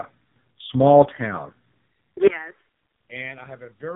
small town. Yes. And I have a very